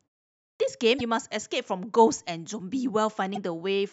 this game you must escape from ghost and zombie while finding the way